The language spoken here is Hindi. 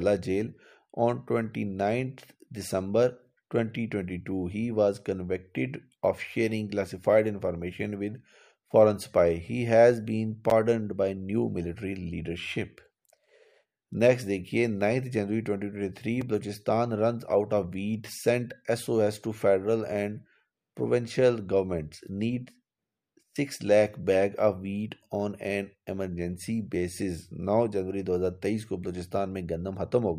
jail on twenty ninth December twenty twenty two he was convicted of sharing classified information with foreign spy he has been pardoned by new military leadership next देखिए ninth January 2023 Balochistan run out of wheat sent SOS to federal and provincial governments need six lakh bag of wheat on an emergency basis नौ जनवरी 2023 को बलूचिस्तान में गंदम ख़त्म हो